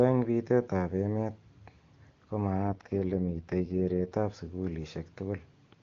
eng pi tet ab emet komaata kele mitei keret ap sukulishek tugul.